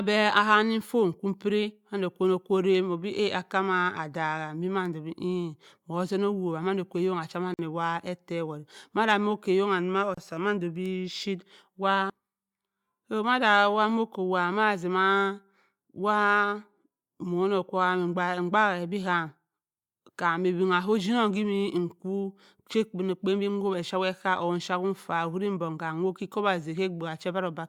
oham ki phone kupire kwu-nu okwe orem obi ehh! Oka kama adagha mbi mando bi? Obeh iie, mmo-oton owowa mando kwa eyonha kha mina etom maram ke eyonha ndo sa bi chip, wa mbaak e ben kam eyima ka ojeonong kwi dim mkwu kwa okpan beh migwi esha nwo etan or esha-wo efa kam mwo kwi mbow